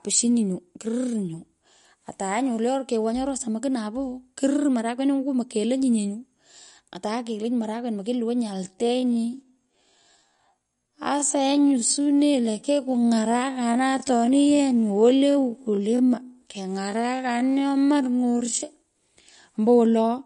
apishinyi, nyu kurir nyu. Atae le nyu kewonyi aroo somok napoo. Kurir marakweniku, mokeelenyi. nye atae keilonyi morakwen, mokelowonyi, aaltenyi sasa yenyu lo suwinenyi, lo kikung’arakanin atoniyee wole ukulima, kengarakanin nyoman ny’orsho, ombowolo